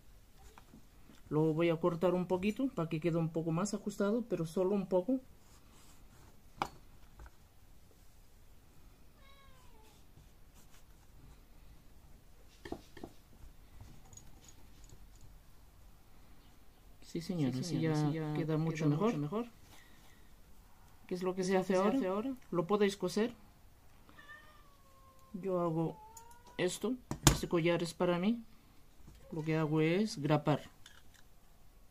Lo voy a cortar un poquito para que quede un poco más ajustado, pero solo un poco. Sí, señora, así ya queda mucho mejor. ¿Qué es lo que se hace ahora? Lo podéis coser yo hago esto, este collar es para mí, lo que hago es grapar.